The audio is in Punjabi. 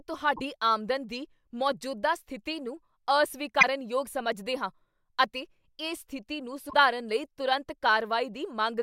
ਤੁਹਾਡੀ ਆਮਦਨ ਦੀ ਮੌਜੂਦਾ ਸਥਿਤੀ ਨੂੰ ਅਸਵੀਕਾਰਨਯੋਗ ਸਮਝਦੇ ਹਾਂ ਅਤੇ ਇਸ ਸਥਿਤੀ ਨੂੰ ਸੁਧਾਰਨ ਲਈ ਤੁਰੰਤ ਕਾਰਵਾਈ ਦੀ ਮੰਗ